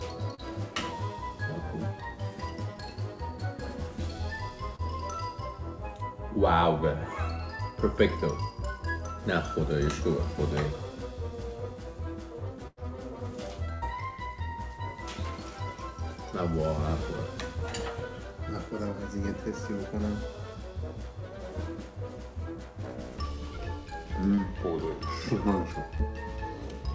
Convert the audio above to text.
واو پرفکتو نه خدایش تو خدای نه واقعا خدا نه خودم از دیگه تستی بکنم خب